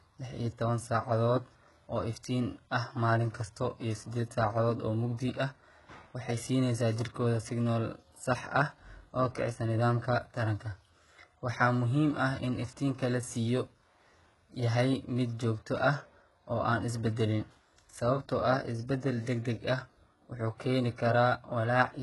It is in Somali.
lix iyo tawan sacadood oo iftiin ah maalin kasta, iyo sedded sacadood oo mugdi ah, waxay siinaysaa jirkooda signal sax ah oo kicisa nidaamka taranka. Waxaa muhiim ah in iftiinka la siiyo yahay mid joogto ah oo aan isbeddelin, sababtoo ah isbeddel deg-deg ah wuxuu keeni karaa walaac